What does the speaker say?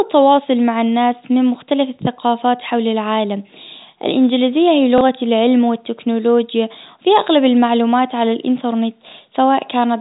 التواصل مع الناس من مختلف الثقافات حول العالم. الانجليزية هي لغة العلم والتكنولوجيا في اغلب المعلومات على الانترنت سواء كانت